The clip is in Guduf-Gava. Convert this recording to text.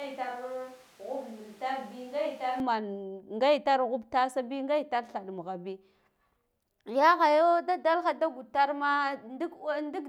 itar ghuɓ thiltarbi nga itar man nga itar ghuɓ tabi nga ita thud mughabi yahaya da alha da gud ta ma nduk ndila